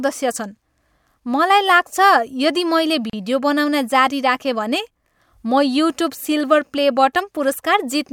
सदस्य छन्। मलाई लाग्छ, यदि मैले भिडियो बनाउन जारी राखेँ भने, म युट्युब सिल्भर प्ले बटन पुरस्कार